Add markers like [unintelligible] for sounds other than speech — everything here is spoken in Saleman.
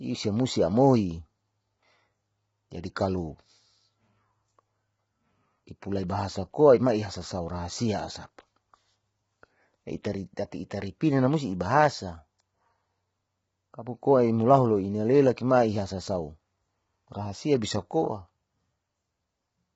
ia samusi amoi jadi kalo [hesitation] ipulau bahasa koa mai ihasa sau rahasia asapa, [unintelligible] itati ara pinan namusi ibahsa. kabo koa imolahu inia lela kimai ihasa sau rhasia bisa ko'a